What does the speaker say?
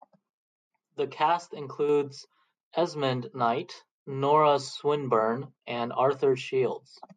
The cast includes Esmond Knight, Nora Swinburne and Arthur Shields.